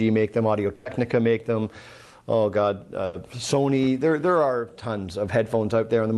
make them, Audio Technica make them. Oh God, uh, Sony. There, there are tons of headphones out there on the